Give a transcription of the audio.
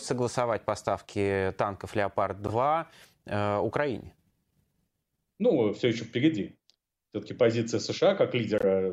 согласовать поставки танков «Леопард-2» э, Украине? Ну, все еще впереди. Все-таки позиция США как лидера